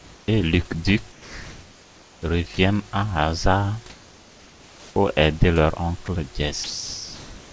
et Luke Duke reviennent à Hazzard pour aider leur oncle Jesse.